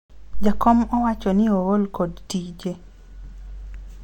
jakom owacho ni ool kod tije